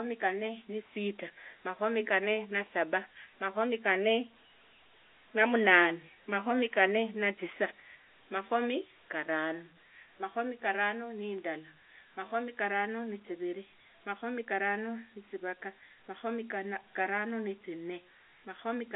qanne na sita mukhomi qanne nasaba makhomi qanne na munane makhomi qanne na tisa makhomi kharanu makhomi kharanu niindala makhomi kharanu niviviri makhomi kharanu na vugaa makhomi qaranu na vine makhomi